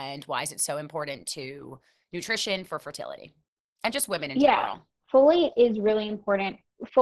and why is it so important to nutrition for fertility and just women in yeah. general? Folate is really important.